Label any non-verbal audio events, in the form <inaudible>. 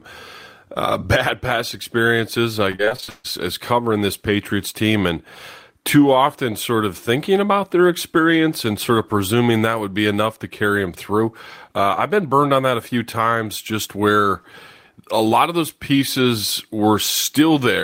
uh, <laughs> bad past experiences. I guess as as covering this Patriots team and too often sort of thinking about their experience and sort of presuming that would be enough to carry them through. Uh, I've been burned on that a few times, just where a lot of those pieces were still